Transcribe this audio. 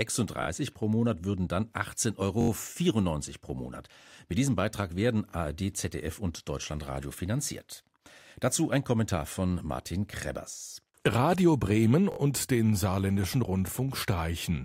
Euro pro Monat würden dann 18,94 Euro pro Monat. Mit diesem Beitrag werden ARD, ZDF und Deutschlandradio finanziert. Dazu ein Kommentar von Martin Krebers. Radio Bremen und den saarländischen Rundfunk streichen.